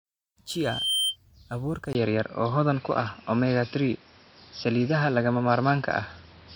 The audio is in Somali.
Chia: Abuurka yaryar oo hodan ku ah omega-3 saliidaha lagama maarmaanka ah.